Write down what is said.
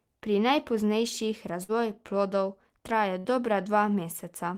Pri najpoznejših razvoj plodov traja dobra dva meseca.